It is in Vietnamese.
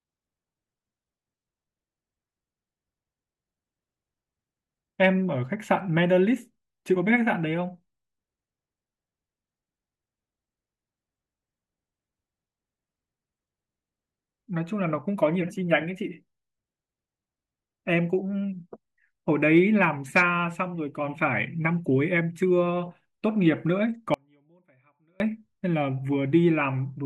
em ở khách sạn Medalist chị có biết khách sạn đấy không nói chung là nó cũng có nhiều chi nhánh ấy chị em cũng ở đấy làm xa xong rồi còn phải năm cuối em chưa tốt nghiệp nữa ấy. còn ấy. nên là vừa đi làm vừa